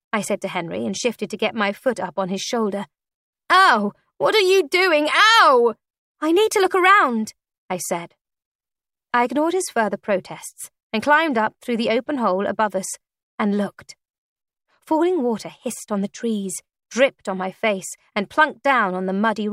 I said to Henry and shifted to get my foot up on his shoulder. Ow! Oh, what are you doing? Ow! I need to look around, I said. I ignored his further protests and climbed up through the open hole above us and looked. Falling water hissed on the trees, dripped on my face, and plunked down on the muddy